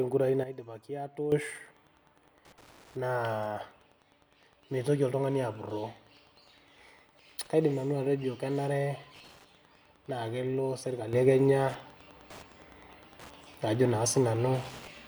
nkurai naidipaki atoosh naa meitoki oltung`ani apurroo. Kaidim nanu atejo kenare naa kelo sirkali e Kenya ajo naa sii nanu